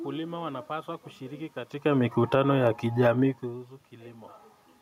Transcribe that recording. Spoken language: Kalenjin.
Wakulima wanapaswa kushiriki katika mikutano ya kijamii kuhusu kilimo.